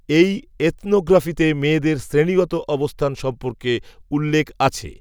এই, এথনো গ্র্যাফিতে মেয়েদের শ্রেণিগত অবস্থান সম্পর্কে, উল্লেখ, আছে